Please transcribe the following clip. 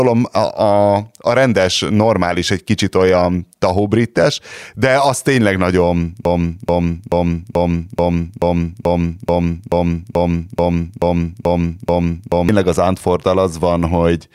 a, a, a rendes, normális, egy kicsit olyan tahó brites, de az tényleg nagyon, tényleg az antfordal az van, hogy,